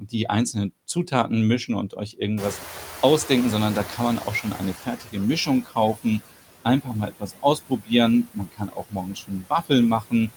die einzelnen Zutaten mischen und euch irgendwas ausdenken, sondern da kann man auch schon eine fertige Mischung kaufen einfach mal etwas ausprobieren. Man kann auch morgens schon Waffeln machen,